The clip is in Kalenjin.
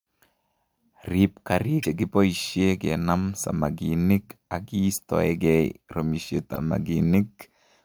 Riib karik chekiboisie kenam samakinik ak iistoegei romishetab samakinik